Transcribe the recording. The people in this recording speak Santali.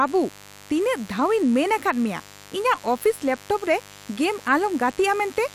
ᱵᱟᱹᱵᱩ, ᱛᱤᱱᱟᱹᱜ ᱫᱷᱟᱣᱤᱧ ᱢᱮᱱ ᱟᱠᱟᱫ ᱢᱮᱭᱟ ᱤᱧᱟᱜ ᱚᱯᱷᱤᱥ ᱞᱮᱯᱴᱚᱯ ᱨᱮ ᱜᱮᱢ ᱟᱞᱚᱢ ᱜᱟᱛᱤᱜᱼᱟ ᱢᱮᱱᱛᱮ ?